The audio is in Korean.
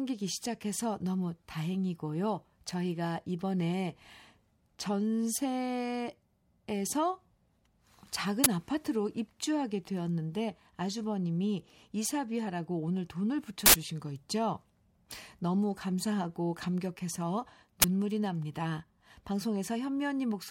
생기기 시작해서 너무 다행이고요. 저희가 이번에 전세에서 작은 아파트로 입주하게 되었는데 아주버님이 이사비 하라고 오늘 돈을 붙여주신 거 있죠? 너무 감사하고 감격해서 눈물이 납니다. 방송에서 현미 언니